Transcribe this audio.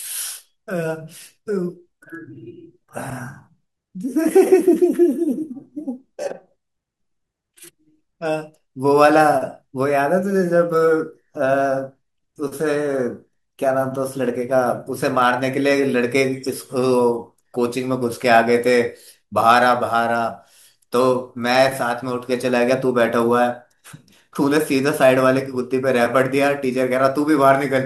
तो- हाँ। हाँ, वो वाला वो याद है तुझे जब अ, उसे क्या नाम था उस लड़के का उसे मारने के लिए लड़के इस कोचिंग में घुस के आ गए थे बाहर आ बाहर आ तो मैं साथ में उठ के चला गया तू बैठा हुआ है तूने सीधा साइड वाले की कुत्ती पे रैपट दिया टीचर कह रहा तू भी बाहर निकल